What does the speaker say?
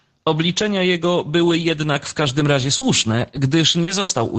"Obliczenia jego były jednak w każdym razie słuszne, gdyż nie został